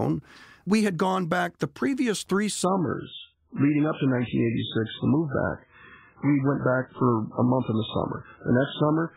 We had gone back the previous three summers leading up to 1986, the move back. We went back for a month in the summer. The next summer,